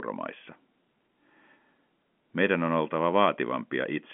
euromaissa. Meidän on oltava vaativampia itseämme